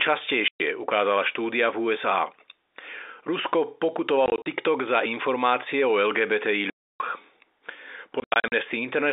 častejšie, ukázala štúdia v USA. Rusko pokutovalo TikTok za informácie o LGBTI Podľa Amnesty